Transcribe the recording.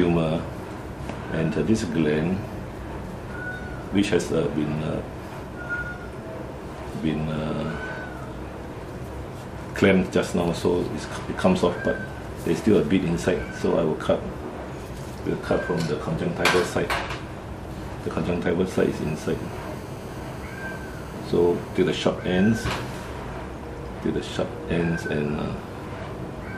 tumor, and uh, this gland, which has uh, been uh, been uh, clamped just now, so it comes off, but there's still a bit inside. So I will cut the cut from the conjunctival side. The conjunctival side is inside. So till the sharp ends, till the sharp ends and uh,